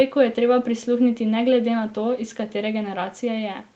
je treba prisluhniti ne glede na to, iz katere generacije je.